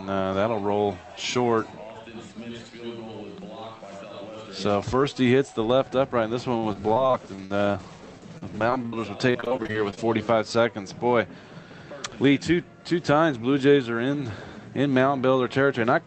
uh, that'll roll short. So first he hits the left upright, and this one was blocked, and uh, the mound builders will take over here with 45 seconds. Boy, Lee, two two times Blue Jays are in in mound builder territory, not